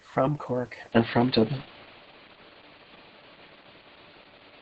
from Cork and from Dublin.